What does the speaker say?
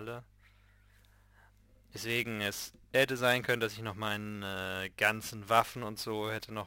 alle. Deswegen, es hätte sein können, dass ich noch meine äh, ganzen Waffen und so hätte noch